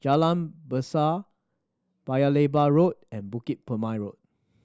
Jalan Berseh Paya Lebar Road and Bukit Road